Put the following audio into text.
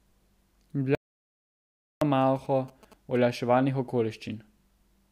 Ljubljančani malho olajševalnih okoliščin.